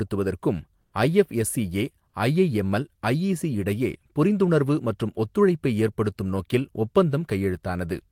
எளிமைப்படுத்துவதற்கும் IFSCA, IIML, EIC இடையே புரிந்துணர்வு மற்றும் ஒத்துழைப்பை ஏற்படுத்தும் நோக்கில் ஒப்பந்தம் கையெழுத்தானது.